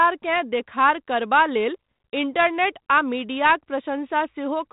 देखार करबा लेल इंटरनेट आ मीडियाक प्रशंसा सेहो